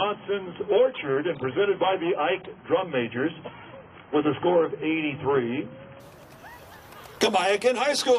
Johnson's Orchard and presented by the Ike Drum Majors with a score of 83. Kamiakin High School,